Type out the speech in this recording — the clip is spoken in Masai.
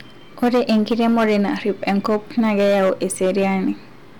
ore enkiremore narip enkop ma keyau eseriani